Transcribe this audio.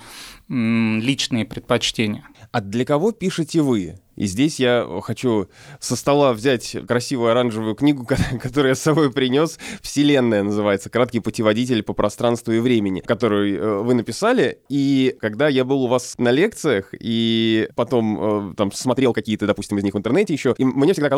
личные предпочтения. А для кого пишете вы? И здесь я хочу со стола взять красивую оранжевую книгу, которую я с собой принес. «Вселенная» называется. «Краткий путеводитель по пространству и времени», которую э, вы написали. И когда я был у вас на лекциях и потом э, там смотрел какие-то, допустим, из них в интернете еще, и мне всегда казалось,